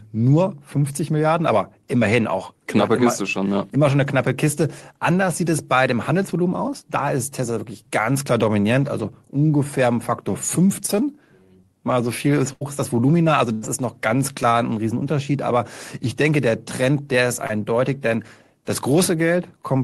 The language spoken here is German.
nur 50 Milliarden, aber immerhin auch. Knappe immer, Kiste schon, ja. Immer schon eine knappe Kiste. Anders sieht es bei dem Handelsvolumen aus. Da ist Tesla wirklich ganz klar dominierend, also ungefähr im Faktor 15 mal so viel ist, hoch ist das Volumina. Also das ist noch ganz klar ein Riesenunterschied. Aber ich denke, der Trend, der ist eindeutig, denn das große Geld kommt